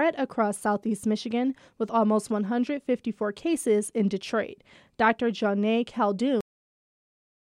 across southeast Michigan with almost 154 cases in Detroit. Dr. Joneigh Khaldun